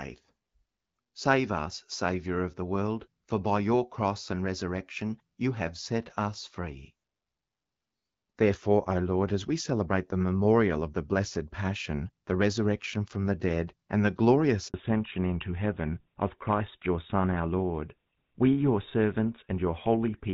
Save us, Saviour of the world, for by your cross and resurrection you have set us free. Therefore, O Lord, as we celebrate the memorial of the blessed Passion, the resurrection from the dead, and the glorious ascension into heaven of Christ your Son, our Lord, we, your servants and your holy